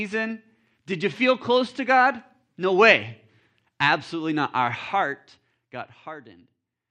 season, did you feel close to God? No way. Absolutely not. Our heart got hardened.